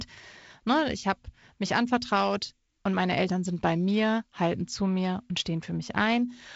Ne, ich habe mich anvertraut und meine Eltern sind bei mir, halten zu mir und stehen für mich ein.